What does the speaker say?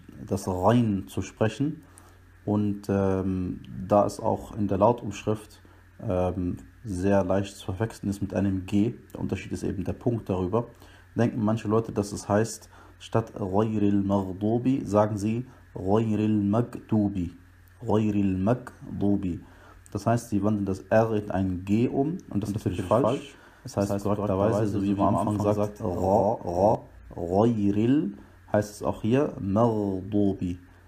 das rein zu sprechen. Und ähm, da ist auch in der Lautumschrift ähm, sehr leicht zu verwechseln ist mit einem G. Der Unterschied ist eben der Punkt darüber. Denken manche Leute, dass es heißt, statt Royril Mardobi sagen sie Royril Magdubi. Royril Magdubi. Das heißt, sie wandeln das R in ein G um und das ist natürlich falsch. Das heißt korrekterweise, so wie man am Anfang sagt, Ro, Ro, Royril, heißt es auch hier Mardobi.